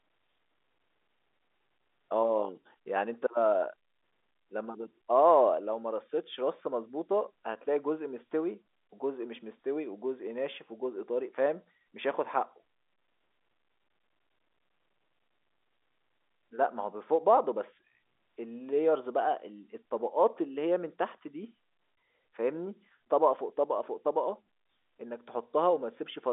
اه يعني انت لما بت... اه لو ما رصتش رصه مظبوطه هتلاقي جزء مستوي وجزء مش مستوي وجزء ناشف وجزء طري فاهم مش هياخد حقه لا ما هو بفوق بعضه بس اللييرز بقى ال- الطبقات اللي هي من تحت دي فاهمني طبقة فوق طبقة فوق طبقة انك تحطها وما تسيبش